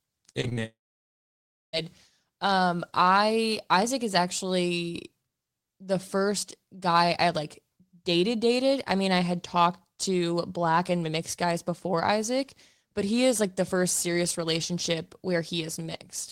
Ignorant. said, um, I Isaac is actually the first guy I like dated dated. I mean, I had talked to black and mixed guys before Isaac, but he is like the first serious relationship where he is mixed.